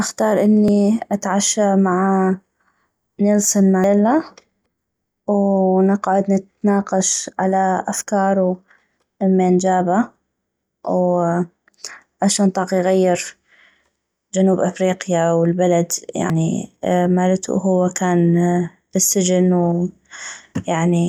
اختار اني اتعشى مع نلسون مانديلا ونقعد نتناقش على أفكارو امين جابه واشون طاق يغير جنوب أفريقيا البلد مالتو وهو كان بالسجن يعني